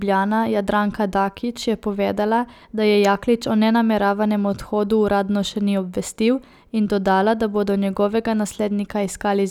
Ljubljana Jadranka Dakić je povedala, da je Jaklič o nameravanem odhodu uradno še ni obvestil in dodala, da bodo njegovega naslednika iskali